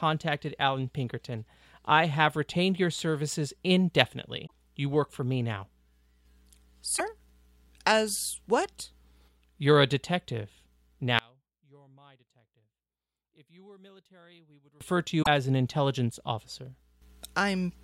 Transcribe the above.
contacted Allan Pinkerton. I have retained your services indefinitely. You work for me now. Sir? As what? You're a detective. Now you're my detective. If you were military, we would refer to you as an intelligence officer. I'm